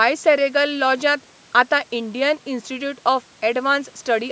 viceregal लॉजांत आतां Indian institute of advance study